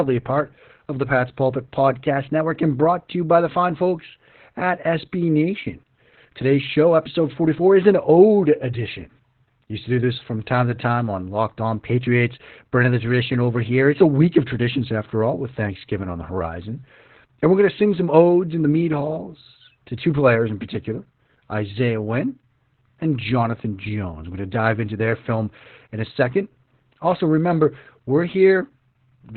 a part of the Pat's Pulpit Podcast Network and brought to you by the fine folks at SB Nation. Today's show, episode 44, is an ode edition. Used to do this from time to time on Locked On Patriots, burning the tradition over here. It's a week of traditions, after all, with Thanksgiving on the horizon. And we're going to sing some odes in the mead halls to two players in particular Isaiah Wynn and Jonathan Jones. We're going to dive into their film in a second. Also, remember, we're here